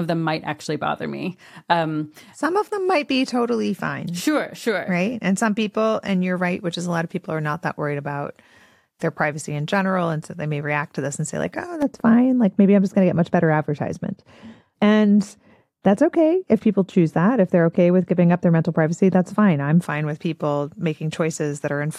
of them might actually bother me. Um, some of them might be totally fine. Sure, sure. Right, and some people, and you're right, which is a lot of people are not that worried about their privacy in general, and so they may react to this and say like, "Oh, that's fine. Like maybe I'm just going to get much better advertisement," and that's okay if people choose that. If they're okay with giving up their mental privacy, that's fine. I'm fine with people making choices that are